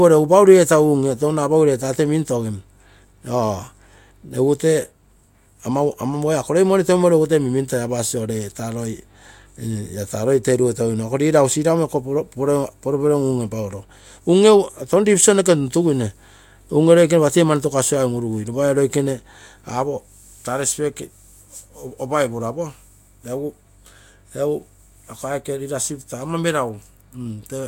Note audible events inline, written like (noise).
egu foul etagui touno apagui ree taa toi mintogin, ee egu taa ako roi money teumoru minmintagui apasi ree (unintelligible) ako leader egu siraumo egu problem renregui (unintelligible) unge loikene lopa tee mani tokasigai un urugui tee loikene apo taa respect opaipuro. Egu ako aike aiice leadership taa ama meragu